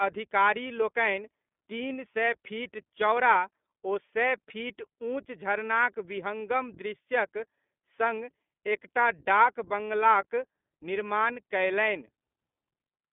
अधिकारीलोकनि तीन सय फीट चौड़ा ओ सय फीट ऊँच झरनाक विहङ्गम दृश्यक सङ्ग एकटा डाक बङ्गलाक निर्माण कयलनि।